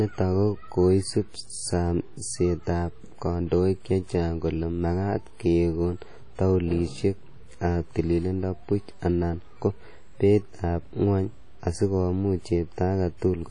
ko koisuup samseet ap kandoik chechang' kole magaat kegoon tauloisiek ap tililindo puch anan ko peeit ap ng'wuny asigomuuch chepto age tugul